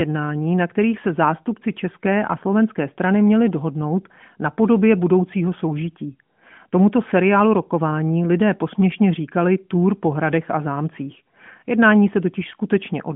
jednání, na kterých se zástupci české a slovenské strany měli dohodnout na podobě budoucího soužití. Tomuto seriálu rokování lidé posměšně říkali Tour po hradech a zámcích. Jednání se totiž skutečně